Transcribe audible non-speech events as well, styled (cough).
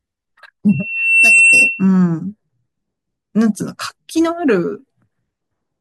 (laughs) なんかこう、うん。なんつうの、活気のある